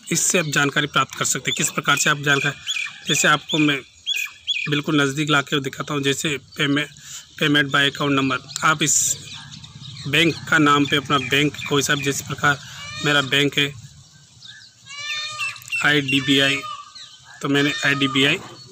इससे आप जानकारी प्राप्त कर सकते हैं किस प्रकार से आप जानकारी जैसे आपको मैं बिल्कुल नज़दीक ला कर दिखाता हूँ जैसे payment payment by account number आप इस बैंक का नाम पे अपना बैंक कोई सा जिस प्रकार मेरा बैंक है आई तो मैंने आई डी बी आई